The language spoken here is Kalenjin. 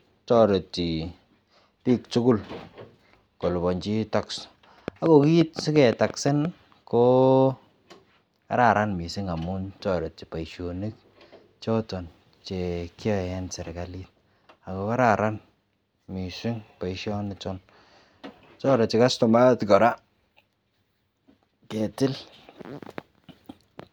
tareti bik tugul kolubanji tax ako kit seketaksen kokararan mising amun baishoni choton en serikali kokararan mising baishoniton tareti kastomayat kora ketil